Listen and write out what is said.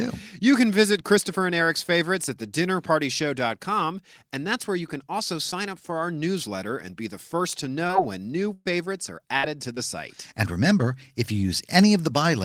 too. You can visit Christopher and Eric's favorites at thedinnerpartyshow.com, and that's where you can also sign up for our newsletter and be the first to know when new favorites are added to the site. And remember, if you use any of the buy